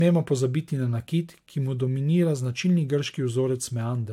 smemo pozabiti na nakit, ki mu dominira značilni grški vzorec meander.